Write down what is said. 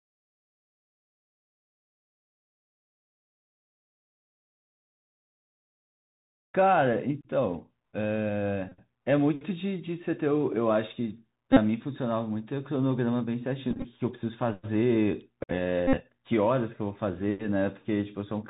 Cara, então, é, é muito de, de você ter, o- eu acho que para mim funcionava muito ter o cronograma bem certinho do que que eu preciso fazer, É, que horas que eu vou fazer, né? Porque, tipo, eu sou um